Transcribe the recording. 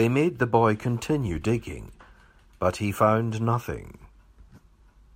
They made the boy continue digging, but he found nothing.